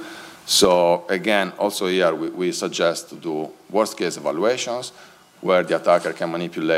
So again, also here we, we suggest to do worst case evaluations where the attacker can manipulate